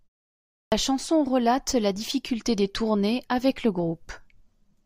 La chanson relate la difficulté des tournées avec le groupe.